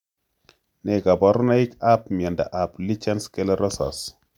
Ne kaparunaik ap miondo ap lichen sclerosus?